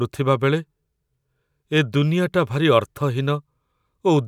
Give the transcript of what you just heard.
କରୁଥିବାବେଳେ, ଏ ଦୁନିଆଟା ଭାରି ଅର୍ଥହୀନ ଓ